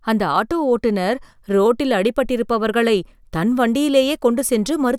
அந்த ஆட்டோ ஓட்டுனர் ரோட்டில் அடிபட்டிருப்பவர்களை தன் வண்டியிலே கொண்டு சென்று